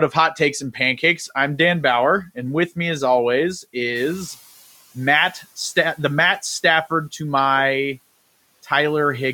of Hot Takes and Pancakes. I'm Dan Bauer, and with me, as always, is Matt Sta- the Matt Stafford to my Tyler